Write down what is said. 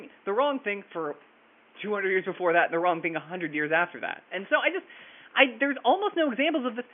the wrong thing for 200 years before that and the wrong thing 100 years after that. And so I just, I there's almost no examples of this.